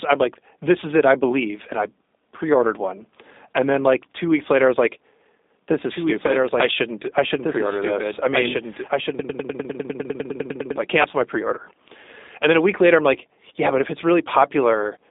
I'm like this is it, I believe, and I pre-ordered one. And then like two weeks later, I was like, this is stupid. I shouldn't I shouldn't pre-order this. I mean, So I cancel my pre-order. And then a week later, I'm like, yeah, but if it's really popular,